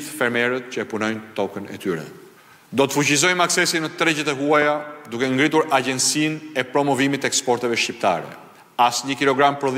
gjithë fermerët që e punojnë tokën e tyre. Do të fuqizojmë aksesin në tregjit e huaja duke ngritur agjensin e promovimit eksporteve shqiptare. As një kilogram